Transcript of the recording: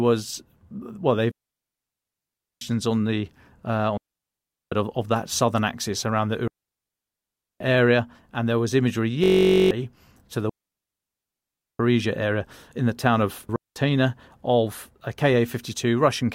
was well they've positions on the uh, on of, of that southern axis around the area, and there was imagery yesterday to the Zaporizhia area in the town of Robotyne, of a Ka 52, Russian